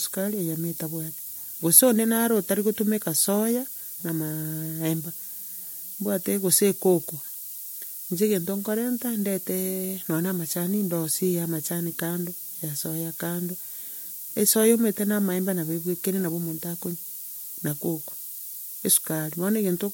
esukari eyemo etabwati. Gose onde naro otarikotumeka soya, na amaaemba. Mbwate gose ekoko, inche egento nkorenta, ndete nonya na amachani ndosie iga ya amachani kando, ya soya kando, esoya omanyete na amaemba nabo ebwekire nabo omonto akonywa, na ekoko, esukari. Bono egento